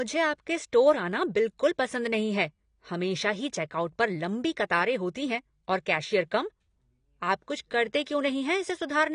मुझे आपके स्टोर आना बिलकुल पसंद नहीं है हमेशा ही चेकआउट पर लंबी कतारें होती हैं और कैशियर कम। आप कुछ करते क्यों नहीं हैं इसे सुधारने